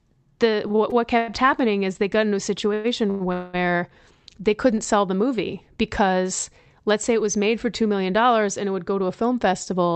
the what, what kept happening is they got into a situation where they couldn't sell the movie because let's say it was made for $2 million and it would go to a film festival